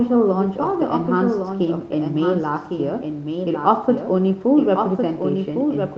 before the official launch of the enhanced scheme in May last year it offered only full representation in a